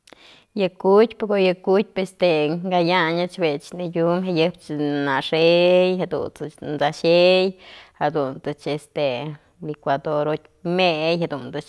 Yë ku'utpyë, ko'o yë yë ku'utpyë este kayanyëch jue adyum jëyëp naxey, jadut's t'saxëy, jadunt's este licuadora jotyë mey, jadunt's